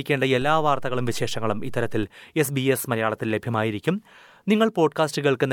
അറിഞ്ഞിരിക്കേണ്ട എല്ലാ വാർത്തകളും വിശേഷങ്ങളും ഇത്തരത്തിൽ എസ് ബി എസ് മലയാളത്തിൽ ലഭ്യമായിരിക്കും നിങ്ങൾ പോഡ്കാസ്റ്റ് കേൾക്കുന്ന